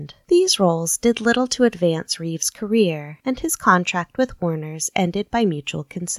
These roles did little to advance Reeves' career, and his contract with Warner's ended by mutual